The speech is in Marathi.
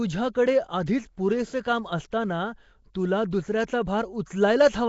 तुझ्याकडे आधीच पुरेसे काम असताना तुला दुसऱ्याचा भार उचलायलाच हवा